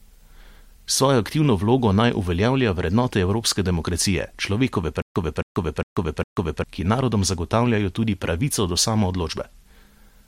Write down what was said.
S svojo aktivno vlogo naj uveljavlja vrednote evropske demokracije, človekove ki narodom zagotavljajo tudi pravico do samoodločbe.